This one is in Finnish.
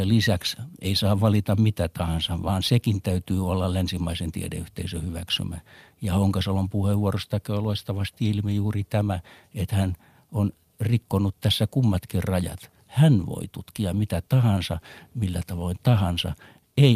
lisäksi ei saa valita mitä tahansa, vaan sekin täytyy olla länsimaisen tiedeyhteisön hyväksymä. Ja Honkasalon puheenvuorosta käy loistavasti ilmi juuri tämä, että hän on rikkonut tässä kummatkin rajat. Hän voi tutkia mitä tahansa, millä tavoin tahansa, ei